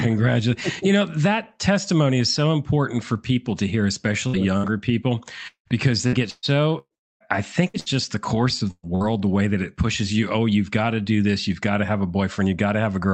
Congratulations. you know, that testimony is so important for people to hear, especially younger people, because they get so. I think it's just the course of the world, the way that it pushes you. Oh, you've got to do this. You've got to have a boyfriend. You've got to have a